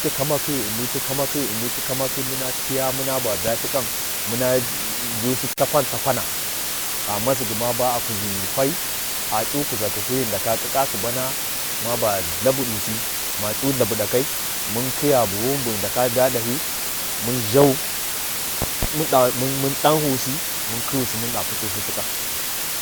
yani bu- bu- bu kwai.